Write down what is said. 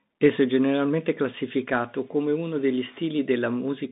Esso è generalmente classificato come uno degli stili della "musica